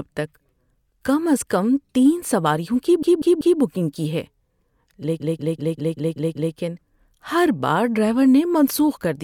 تک کم از کم تین سواریوں کی بکنگ کی ہے، لیکن ہر بار ڈرائیور نے منسوخ کر